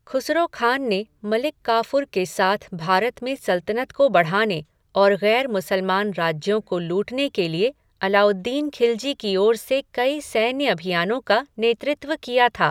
खुसरो खान ने मलिक काफ़ूर के साथ भारत में सल्तनत को बढ़ाने और गैर मुसलमान राज्यों को लूटने के लिए अलाउद्दीन खिलज़ी की ओर से कई सैन्य अभियानों का नेतृत्व किया था।